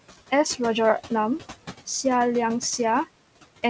S Rajaratnam Seah Liang Seah